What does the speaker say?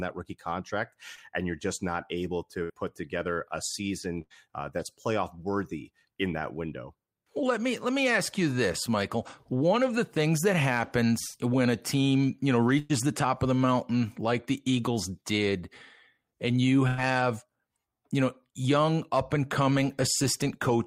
that rookie contract and you're just not able to put together a season uh, that that's playoff worthy in that window. let me let me ask you this, Michael. One of the things that happens when a team, you know, reaches the top of the mountain like the Eagles did and you have you know, young up and coming assistant coaches